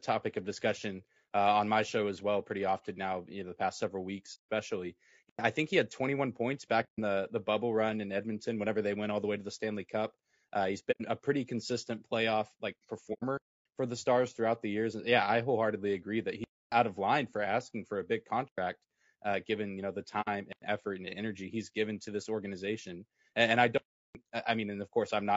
topic of discussion uh, on my show as well, pretty often now. You know, the past several weeks, especially. Yeah, I think he had 21 points back the the bubble run in Edmonton, whenever they went all the way to the Stanley Cup. Uh, he's been a pretty consistent playoff like performer for the Stars throughout the years. And yeah, I wholeheartedly agree that he's out of line for asking for a big contract uh, given you know the time and effort and energy he's given to this organization. And, and I don't I mean, and of course, I'm not